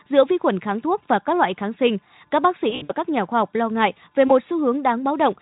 giữa vi khuẩn kháng thuốc và các loại kháng sinh, các bác sĩ và các nhà khoa học lo ngại về một xu hướng đáng báo động,